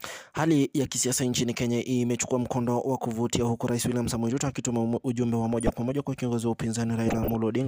Hali ya kisiasa nchini Kenya imechukua mkondo wa kuvutia huku Rais William Samoei Ruto akituma ujumbe wa moja kwa moja kwa kiongozi wa upinzani Raila Amolo Odinga,